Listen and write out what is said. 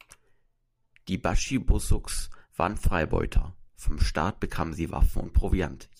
Die Baschi-Bosuks waren Freibeuter: Vom Staat bekamen sie Waffen und Proviant,